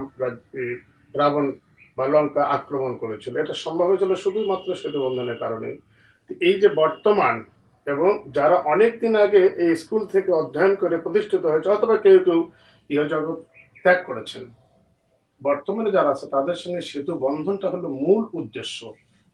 রাবণ বা লঙ্কা আক্রমণ করেছিল এটা সম্ভব হয়েছিল শুধুমাত্র সেতু বন্ধনের কারণে এই যে বর্তমান এবং যারা অনেক দিন আগে এই স্কুল থেকে অধ্যয়ন করে প্রতিষ্ঠিত হয়েছে অথবা কেউ কেউ ইহজগৎ ত্যাগ করেছেন বর্তমানে যারা আছে তাদের সঙ্গে সেতু বন্ধনটা হলো মূল উদ্দেশ্য